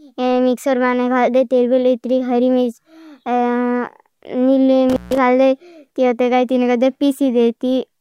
मिक्सर ज्यादा तेल भी नही खाती। तेरे को हरी मिर्च नीली घाल दे। क्या होता ह कातिल का पीसी देती।